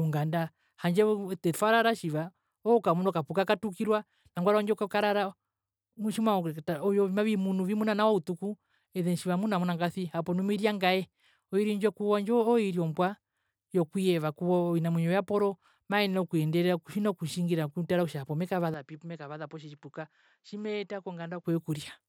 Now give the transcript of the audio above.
konganda handje ete twarara tjiva okuukamuna okupaka katukirwa nangwari handje oko karara nu tjimohara okukata ovyo mavimunu vimuna nawa utuku ene tjiva ngunda mnangasi hapo nu viriangaye oirinndjo kuwo ndjo oiri ombwa yokuyeva kuwo oviamwinyo vyaporo maendere tjina okutjingira nokutara kutja hapo mekavazapi pumekavasa kotjipuka tjimeeta konganda okuye kuria.